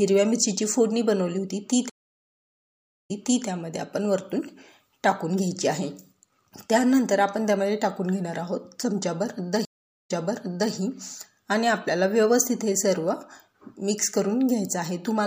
हिरव्या मिरचीची फोडणी बनवली होती ती त्यामध्ये आपण वरतून टाकून घ्यायची आहे त्यानंतर आपण त्यामध्ये टाकून घेणार आहोत चमच्याभर दही आणि आपल्याला व्यवस्थित हे सर्व मिक्स करून घ्यायचं आहे तुम्हाला